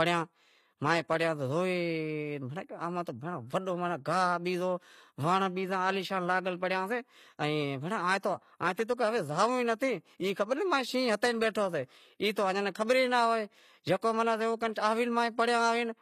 پڑیا کہ زوئے کہ بھینڑیاں ای ماہ تاں وڈو گاہ بیزو ونڑ بیزا عالیشان لاگل پڑیا سے بھینڑیاں آئیں تو اتی زائوں ئی نتھی ایئں خبر نتھی کہ شینہں اتھے ئی بیٹھو سے ای تو ایئاں ناں خبر ئی ناں ہوئے یکو مناں زوکر آوی ماہ نیں پڑیا آوی